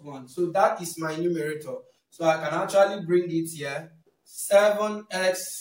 1. So that is my numerator. So I can actually bring it here. 7x